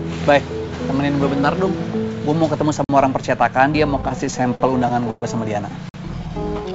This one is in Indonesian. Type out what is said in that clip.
Baik, temenin gue bentar dong. Gue mau ketemu sama orang percetakan, dia mau kasih sampel undangan gue sama Diana.